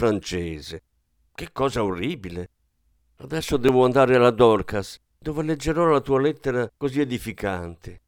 francese. Che cosa orribile! Adesso devo andare alla Dorcas, dove leggerò la tua lettera così edificante.